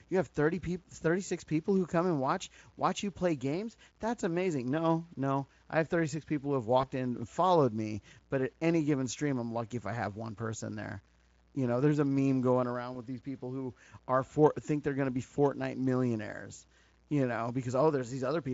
you have 30 people, 36 people who come and watch watch you play games. That's amazing. No, no. I have 36 people who have walked in and followed me, but at any given stream I'm lucky if I have one person there. You know, there's a meme going around with these people who are for think they're going to be Fortnite millionaires. You know, because oh, there's these other